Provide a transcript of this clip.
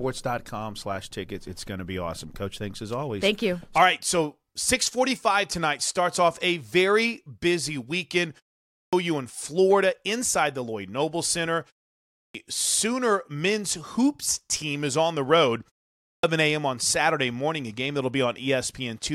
Soonersports.com slash tickets. It's going to be awesome. Coach, thanks as always. Thank you. All right. So 645 tonight starts off a very busy weekend OU in Florida inside the Lloyd Noble Center. Sooner men's hoops team is on the road 11 a.m. on Saturday morning, a game that'll be on ESPN2.